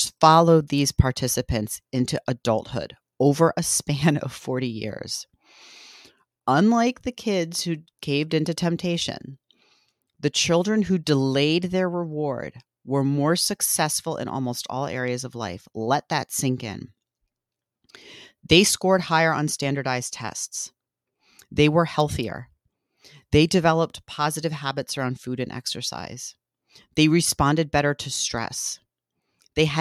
followed these participants into adulthood over a span of 40 years. Unlike the kids who caved into temptation, the children who delayed their reward were more successful in almost all areas of life. Let that sink in. They scored higher on standardized tests. They were healthier. They developed positive habits around food and exercise. They responded better to stress. They had